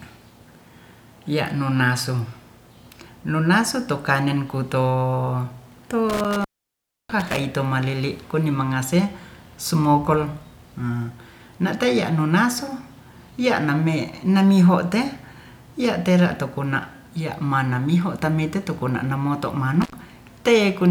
ya nonaso nonaso to kange ko to hahaito malii kuni mangase semokol na teiya nonaso ya name namiho te ya tera tokona ya mamiho tamete to kona na motomano te kone